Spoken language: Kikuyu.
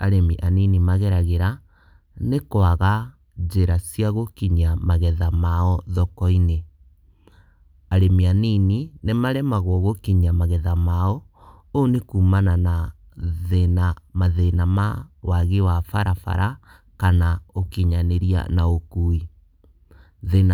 arĩmi anini mageragĩra nĩ kwaga njĩra cia gũkinyia magetha mao thoko-inĩ. Arĩmi anini nĩ maremagwo gũkinyia magetha mao, ũũ nĩ kumana na thĩna, mathĩna ma wagi wa barabara kana ũkinyanĩria na ũkui. Thĩna